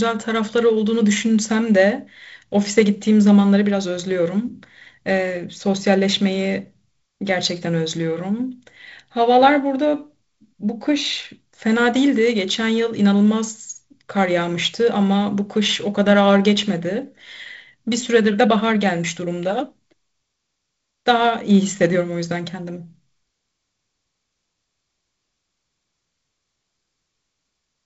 güzel tarafları olduğunu düşünsem de ofise gittiğim zamanları biraz özlüyorum. Ee, sosyalleşmeyi gerçekten özlüyorum. Havalar burada bu kış fena değildi. Geçen yıl inanılmaz kar yağmıştı ama bu kış o kadar ağır geçmedi. Bir süredir de bahar gelmiş durumda. Daha iyi hissediyorum o yüzden kendimi.